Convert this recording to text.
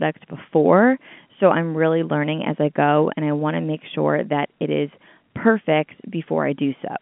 product before, so I'm really learning as I go and I want to make sure that it is perfect before I do so.